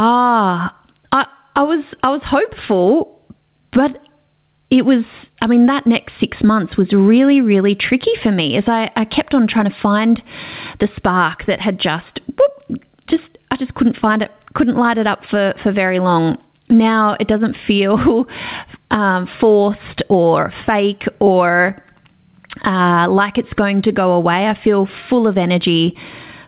ah, I, I was, I was hopeful, but it was, I mean, that next six months was really, really tricky for me as I, I kept on trying to find the spark that had just, whoop, just, I just couldn't find it, couldn't light it up for, for very long. Now it doesn't feel um, forced or fake or uh, like it's going to go away. I feel full of energy,